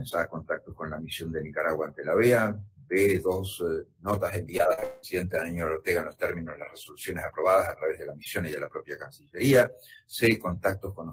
A, contactos con la misión de Nicaragua ante la OEA. B, dos eh, notas enviadas al presidente Daniel Ortega en los términos de las resoluciones aprobadas a través de la misión y de la propia Cancillería. C, contactos con